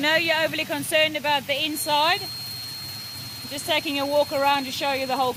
know you're overly concerned about the inside. I'm just taking a walk around to show you the whole